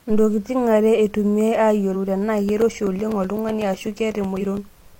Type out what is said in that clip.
Ntokitin are eitumiyai aayiolou tenaa keiroshi oleng' oltung'ani aashu keeta emoyian empiron.